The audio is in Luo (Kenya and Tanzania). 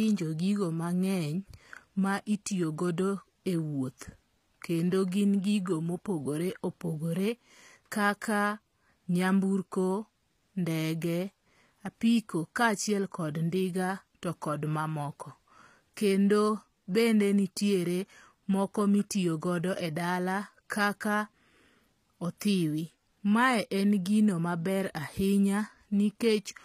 winjo gigo mange'ny ma itiyogodo e wuoth, kendo gin gigo ma opogore opogore kaka nyamburko , ndege , apiko kachiel kod ndiga to kod mamoko, kendo bende nitire moko mitiyogo e dala kaka othiwi, mae en gino maber ahinya nikech